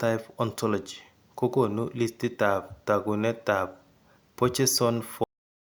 ontology kokoonu listiitab taakunetaab Borjeson Forssman